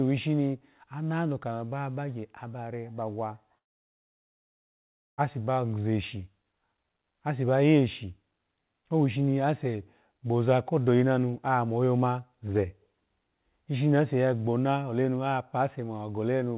wishini ananoho ka nano bawa bagye aba re aba gwa, ase ba zeshi, asebaye shi, ase gboza kodoyi nanu amo ayuma ze, ishini ase ya gbona olenu, oya pase mo gole